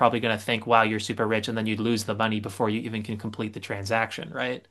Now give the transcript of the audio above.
probably going to think, wow, you're super rich. And then you'd lose the money before you even can complete the transaction, right?